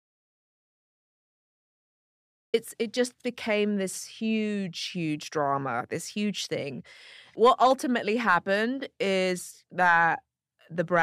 it's it just became this huge huge drama, this huge thing. What ultimately happened is that the